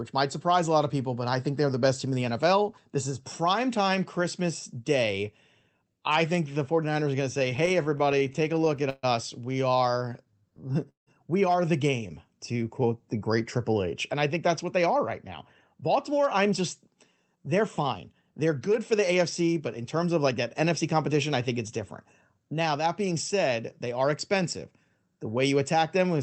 which might surprise a lot of people, but I think they're the best team in the NFL. This is prime time Christmas Day. I think the 49ers are going to say, hey, everybody, take a look at us. We are. We are the game to quote the great Triple H. And I think that's what they are right now. Baltimore, I'm just, they're fine. They're good for the AFC, but in terms of like that NFC competition, I think it's different. Now, that being said, they are expensive. The way you attack them,